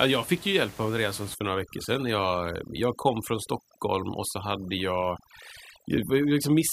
Ja, jag fick ju hjälp av Andreassons för några veckor sedan. Jag, jag kom från Stockholm och så hade jag jag liksom